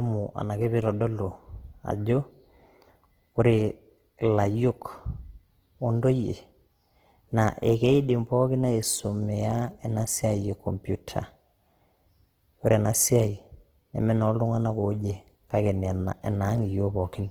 anake peeitodolu ajo ore ilayiok o ntoyie naa akiidim pookin aisomea ena siai e komputa. Ore ena siai neme nooltung'anak oje kake enaang' iyook pookin.